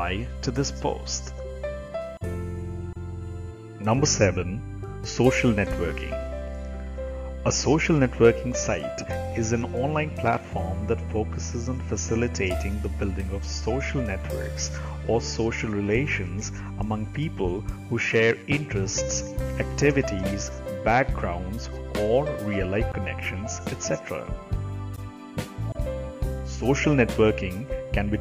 to this post. Number 7. Social Networking a social networking site is an online platform that focuses on facilitating the building of social networks or social relations among people who share interests, activities, backgrounds, or real life connections, etc. Social networking can be